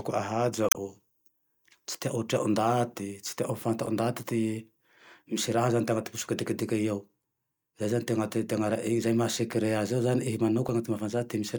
tokony hahajao, tsy tiao ho trea ndaty, tsy tiao ho fantae ndaty ty. Misy raha zane ty anaty posy kedekedeky i ao. Zay zane ty antony anara e. Zay maha sekre aze io zane iha manokany ty mahafantatsy aze. Te misy